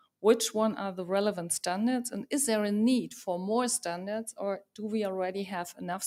which one are the relevant standards and is there a need for more standards or do we already have enough